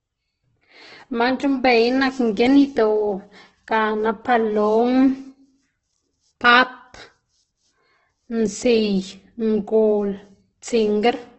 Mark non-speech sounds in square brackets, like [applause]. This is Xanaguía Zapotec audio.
[noise] man c̲h̲uꞌnnbeyná nak mginn idoꞌ gana palom, pat, msiy, ngol, tsingr.